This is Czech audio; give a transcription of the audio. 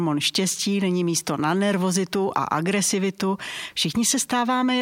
hormon štěstí, není místo na nervozitu a agresivitu. Všichni se stáváme